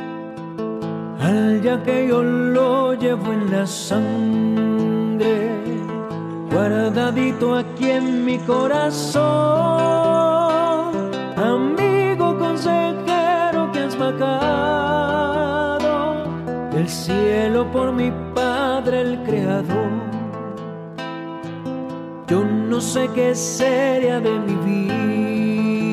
Al ya que yo lo llevo en la sangre guardadito aquí en mi corazón. Amigo consejero que has bajado el cielo por mi Padre el Creador. Yo no sé qué sería de mi